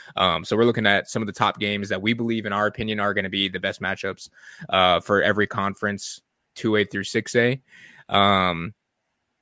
Um, so we're looking at some of the top games that we believe, in our opinion, are going to be the best matchups uh, for every conference, two A through six A. Um,